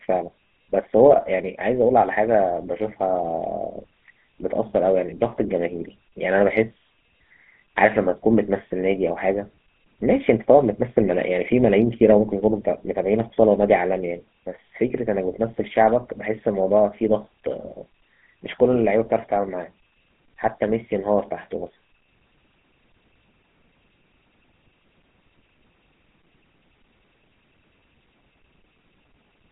فعلا بس هو يعني عايز اقول على حاجه بشوفها بتاثر قوي يعني الضغط الجماهيري يعني انا بحس عارف لما تكون بتمثل نادي او حاجه ماشي انت طبعا بتمثل ملا... يعني في ملايين كتيرة ممكن يكونوا متع- متابعينك خصوصا لو نادي عالمي يعني بس فكرة انك بتمثل شعبك بحس الموضوع فيه ضغط مش كل اللعيبة بتعرف تتعامل معاه حتى ميسي انهار تحته مثلا